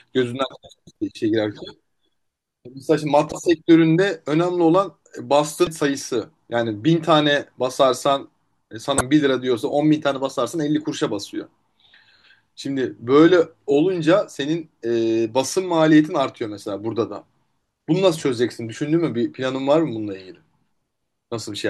Gözünden işe girerken. Mesela şimdi matbaa sektöründe önemli olan bastığın sayısı. Yani bin tane basarsan e, sana adam 1 lira diyorsa on bin tane basarsan 50 kuruşa basıyor. Şimdi böyle olunca senin e, basın maliyetin artıyor mesela burada da. Bunu nasıl çözeceksin? Düşündün mü? Bir planın var mı bununla ilgili? Nasıl bir şey